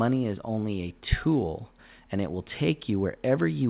Money is only a tool and it will take you wherever you